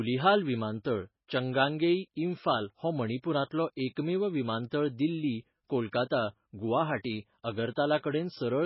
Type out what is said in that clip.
तुलिहाल विमानतळ, चंगांगेई, इम्फाल हो मणिपूरांतलो एकमेव विमानतळ दिल्ली, कोलकाता, गुवाहाटी, अगरतला कडेन सरळ